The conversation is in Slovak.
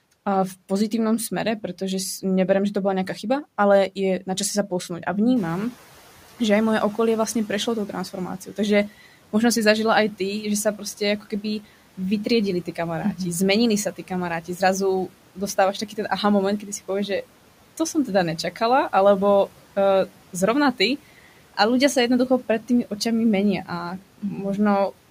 v pozitívnom smere, pretože neberem, že to bola nejaká chyba, ale je na čase sa posunúť. A vnímam, že aj moje okolie vlastne prešlo tou transformáciou. Takže možno si zažila aj ty, že sa proste ako keby vytriedili tí kamaráti, mm-hmm. zmenili sa tí kamaráti, zrazu dostávaš taký ten aha moment, kedy si povieš, že to som teda nečakala, alebo uh, zrovna ty. A ľudia sa jednoducho pred tými očami menia a mhm. možno